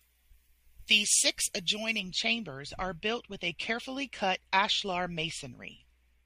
These six adjoining chambers are built with a carefully cut ashlar masonry.